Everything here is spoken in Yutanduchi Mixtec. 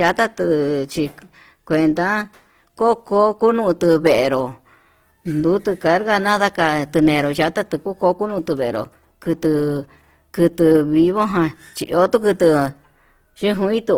yata tuu, chi kuenta koko kuu nutu venró nrutu carga nadaka nenro yata tukoko no'o tuvenró kutu, kutu vivo ján chí ho tu kutu yejun iin